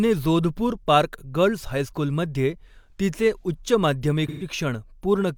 तिने Jodhpur park girls हायस्कूलमध्ये तिचे उच्च माध्यमिक शिक्षण पूर्ण